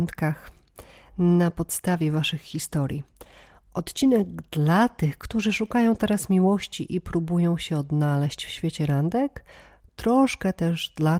randkach na podstawie Waszych historii. Odcinek dla tych, którzy szukają teraz miłości i próbują się odnaleźć w świecie randek, troszkę też dla